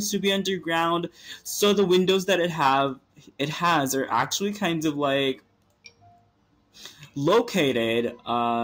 to be underground, so the windows that it have it has are actually kind of like located um,